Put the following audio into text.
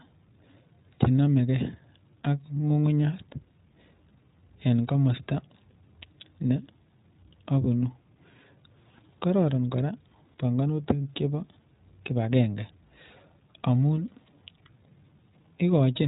che nomekei ak ngungunyat en komasta ne abunu, kororon kora banganutik chebo kibagenge amun, ikochin